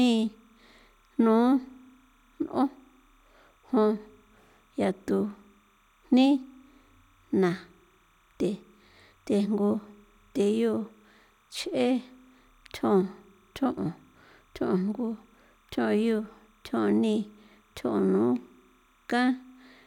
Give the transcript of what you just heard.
ni, nu, n'on, jon, yatu, jni, na, the, thejngu, theyu, ch'e, thjon, thjon 'on, thjon jngu, thjon yu, thjon ni, thjon nu, kan,